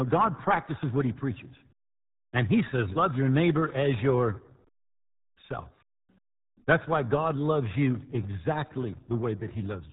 God practices what he preaches. And he says, Love your neighbor as yourself. That's why God loves you exactly the way that he loves